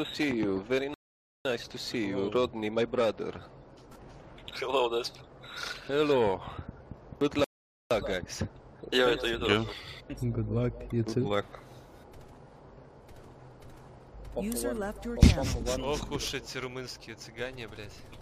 to see you. Very nice to see you. Rodney, my brother. Hello, Desp. Hello. Good luck, guys. Yeah, это you too. Good luck, you too. Good luck. User left your channel. Ох уж эти румынские цыгане, блядь.